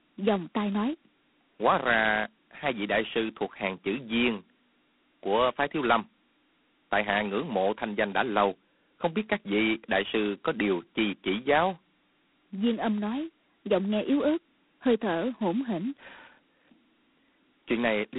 vòng tay nói Quá ra hai vị đại sư thuộc hàng chữ viên Của phái thiếu lâm Tại hạ ngưỡng mộ thanh danh đã lâu Không biết các vị đại sư có điều chi chỉ giáo Viên âm nói Giọng nghe yếu ớt Hơi thở hỗn hỉnh Chuyện này